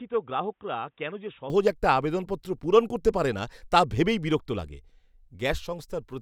গ্রাহকরা কেন যে সহজ একটা আবেদনপত্র পূরণ করতে পারে না তা ভেবেই বিরক্ত লাগে। গ্যাস সংস্থার